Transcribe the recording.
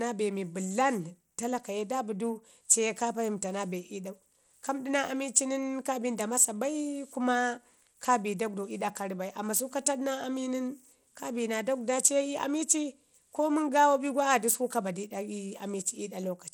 naa be mi bəlan, talaka ye da bidu ciye ka payinta na be ii ɗau. Ka mədu naa ami ci nən kaa bi nda masa ba kuma ka bi dagwdau ii ɗa kari bai amman su ka taɗi naa ami nən ka bi naa dagwda ci ye i ami ci, komin gaawa bi gu a dəsku ka ba du ii amici ii ɗa lokaci.